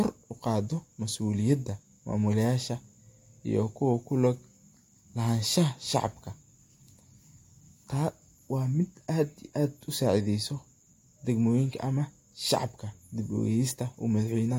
uqaaado masuliyada mamulyasha iyo ku lug lahaanshaha shacabka, waa mid aad iyo aad usacideeso degmoyinka ama shacabka dib u geesita uu madax weynaha